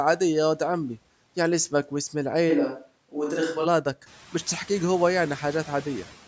العادية يا واد عمي يعني اسمك واسم عيلتك وتاريخ ميلاك مش تحجيج هو يعني دي حاجات عادية